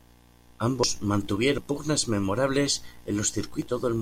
Ambos mantuvieron pugnas memorables en los circuitos todo el